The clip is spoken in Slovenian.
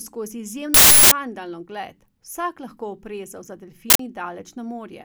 skozi izjemno močan daljnogled vsak lahko oprezal za delfini daleč na morje.